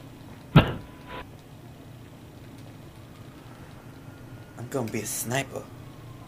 I'm gonna be a sniper.